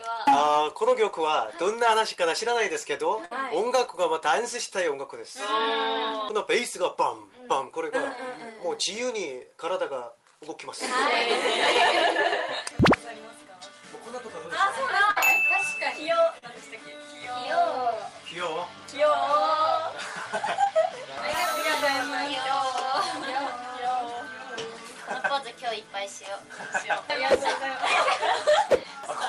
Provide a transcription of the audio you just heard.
は。ああこの曲はどんな話かな知らないですけど、はい、音楽がまあダンスしたい音楽です。このベースがバンバンこれがもう自由に体が動きます。はい。わかりますか。もうこんなことどうですか。あそうなんですありがとうございます。